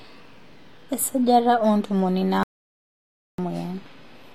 esajata oontomoni nauodo moyian